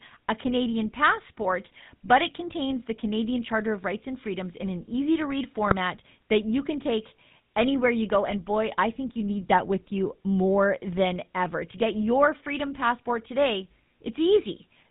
a Canadian passport, but it contains the Canadian Charter of Rights and Freedoms in an easy to read format that you can take anywhere you go. And boy, I think you need that with you more than ever. To get your Freedom Passport today, it's easy.